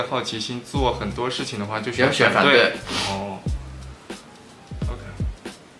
好奇心做很多事情的话，就选反对。哦。